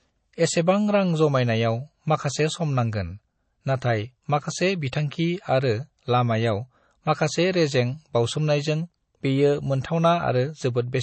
एसेबां रां जमायनायाव माखासे सम नांगोन, नाथाय माखासे बिथांखि आरो लामायाव माखासे रेजें बावसोमनायजों, बेयो मोन्थावना आरो जोबोद